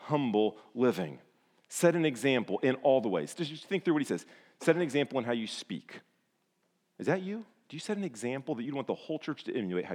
humble living. Set an example in all the ways. Just think through what he says. Set an example in how you speak. Is that you? Do you set an example that you would want the whole church to emulate how